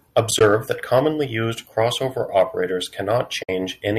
Observe that commonly used crossover operators cannot change any